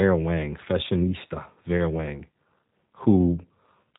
Wang, fashionista Vera Wang, who